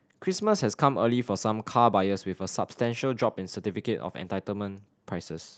Christmas has come early for some car buyers with a substantial drop in certificate of entitlement prices